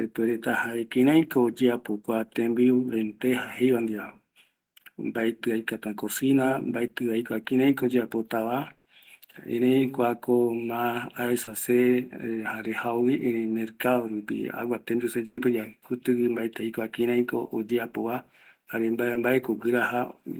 jae kiraiko oyeapo kua tembiu lenteja jeiva, mbaetɨ aikatu acocina, mbaetɨvi aikatu kiraitako oyeapotava, se aesa, jare jau mercado rupi, agua seyeɨpeyave, kutɨgui mbaetɨ aikua kiraiko oyeapova, jare mbae mbaeko guirajava